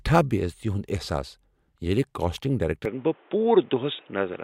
سیٹھاہ بے عزتی ہُند احساس ییٚلہ کاسٹنگ ڈایریکٹرن بہ پورٕ دوہس نظر